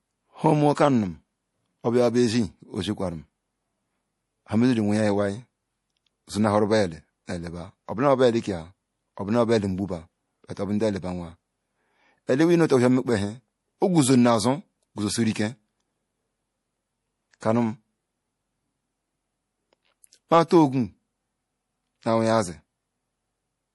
oma okanum obaya bu zzi ozi krearum ama jiri wehia wai zurahoru ba eli nu eli ba obu elika obu elu nde ngbuba obu nde eli ba wea eli wea no tuhuya nmkpehei ogwuzom nu azu gwuzuzi nu aloya zi